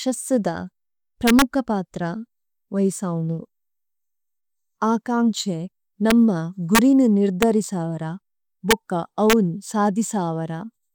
യശസുദ പ്രമുക്കപത്ര വൈസവുനു। ആകമ്ശേ നമ്മ ഗുരിനി നിര്ദരിസവര, ബോക്ക അവുന് സദിസവര,